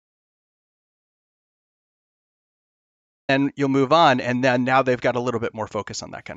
then you'll move on. And then now they've got a little bit more focus on that kind